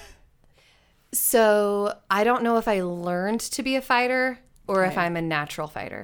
so I don't know if I learned to be a fighter or okay. if I'm a natural fighter.